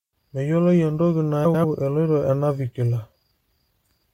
meyioloi entoki nayau eloito le navicular